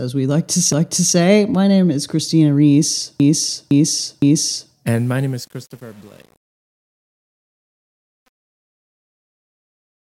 as we like to say. My name is Christina Rees. And my name is Christopher Blay. So, um, Christopher, the